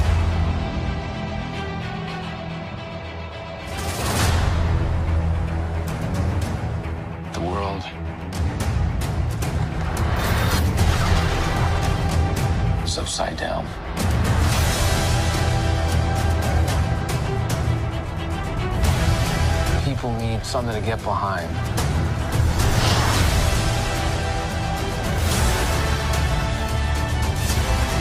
The world is upside down. People need something to get behind.